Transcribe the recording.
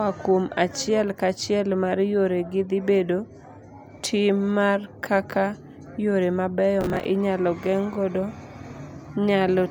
oaa kuom achiel kachiel mar yore gii dhii bedo tim mar kaka yore mabeyo ma inyalo geng' godo nyalo